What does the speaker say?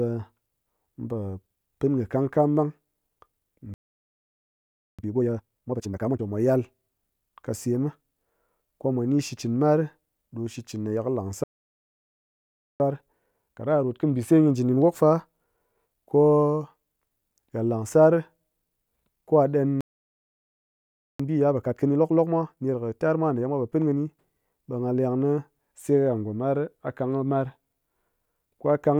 ɓe mun po pin kamkam ɓang pi ngo ye mwa po chin ɗa ka mwa tomwa yal ka sem mi ko mwa ni shikchɨn mar ri ɗo shikchɨn me ye kɨ lansar kaɗang ha rot kɨ mbise gyi ji ɗin wok fa ko ha langsar ko ha ɗan bi ye ha po kat kini lok lok mwa ner kɨ tar mwa ne mwa po pin kɨni ɓe ngha leng ni sai ha ngomar ha kang kɨ mar ko ha kang